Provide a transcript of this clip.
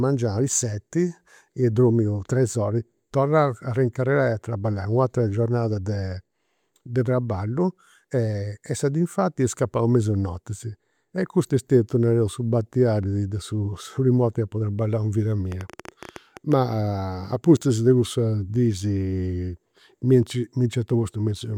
mengianu, is seti, ia dromiu tres oras, torrau a incarrerai a traballai u' atera giornada de de traballu e sa dì infatu ia a mesunotis. E custu est stetiu nareus su batiari de su sa primu 'orta chi apu traballau in vida mia. Ma apustis de cussas dis mi nci mi nci iant postu me